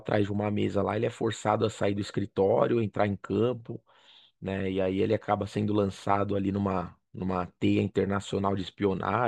atrás de uma mesa lá, ele é forçado a sair do escritório, entrar em campo, né? E aí ele acaba sendo lançado ali numa, numa teia internacional de espionagem,